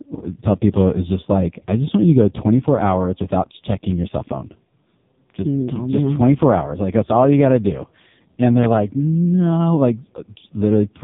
tell people is just like I just want you to go 24 hours without checking your cell phone. Just mm, oh, just man. 24 hours. Like that's all you got to do and they're like, no, like literally put